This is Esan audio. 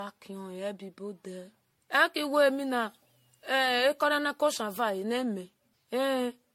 emiomakuhivan nmin